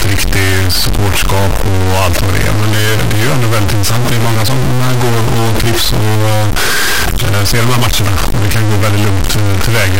riktig supportskap och allt vad det är. Men det, det är ju ändå väldigt intressant. Det är många som eh, går och trivs och eh, se de här matcherna och det kan gå väldigt lugnt tillväga.